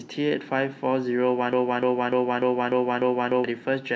T eight five four zero one thirty first